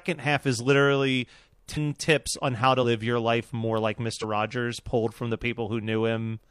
half is literally 10 tips on how to live your life more like Mr. Rogers, pulled from the people who knew him